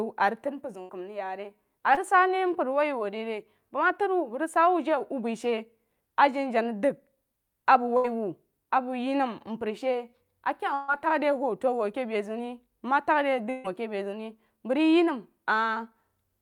nou a ríg tad mpərziu kəm raig ya re arig sa ne mpər rig wouh ye wou rí re bəg ma tad wou bəg sa wuh jai wuh baishe a janajana dəg a bəg wah wou a bəg ye nəm mpər she akaiha bəg ma tag de wotowu a ke beziu nma tag de adí wou ake beziu re bəg ríg hinəm ahi